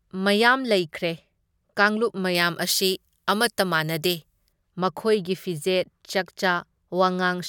ꯃꯌꯥꯝ ꯂꯩꯒꯈ꯭ꯔꯦ, ꯀꯥꯡꯂꯨꯞ ꯃꯌꯥꯝ ꯑꯁꯤ ꯑꯃꯇ ꯃꯥꯟꯅꯗꯦ, ꯃꯈꯣꯏꯒꯤ ꯐꯤꯖꯦꯠ ꯆꯥꯛꯆꯥ ,ꯋꯥꯉꯥꯡ